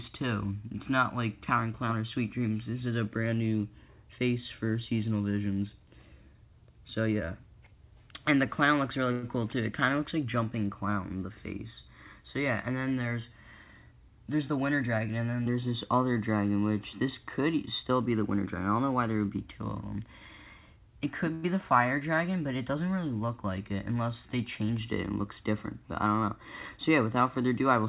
too. It's not like Towering Clown or Sweet Dreams. This is a brand new face for seasonal visions. So yeah. And the clown looks really cool too. It kind of looks like Jumping Clown, the face. So yeah, and then there's there's the winter dragon, and then there's this other dragon, which this could still be the winter dragon. I don't know why there would be two of them. It could be the fire dragon, but it doesn't really look like it unless they changed it and looks different, but I don't know. So yeah, without further ado, I will